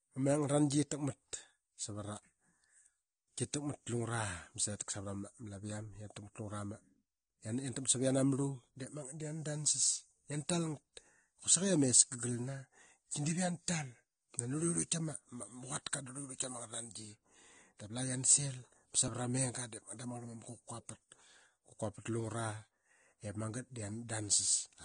ama ngarl nangi qi takmat savara hingra i ama setka savat ama laviam qiana takmat sap qiana marlu. Dep magat da qiana dansas. Viana talngat kausik ama eska de ka galna. Kati dep gian talba nani rluirlut tama quatka darluirlut tama ngairl nangi dap la qian sil ba savrama enga. Diip magat dama ngarl mamga qa quapat ba a quapat lungra ip magat d aqian dansas ba